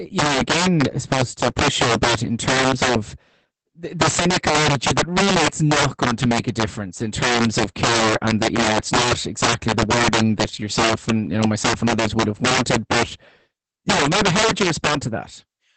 you know, again, I suppose to push you a bit in terms of the, the cynical attitude that really it's not going to make a difference in terms of care, and that you know it's not exactly the wording that yourself and you know myself and others would have wanted. But you know, maybe how would you respond to that?